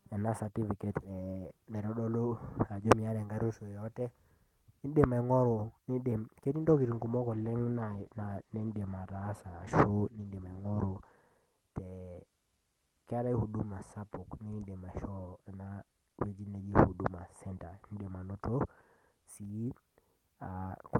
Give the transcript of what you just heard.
ena certificate naitodolu ajo miata enkaruoisho yoyote . Ketii intokitin kumok oleng' niindim ataasa ashu aing'oru, keatai Huduma sapuk niindim aing'oru te ewueji naji Huduma center. Indim ainoto sii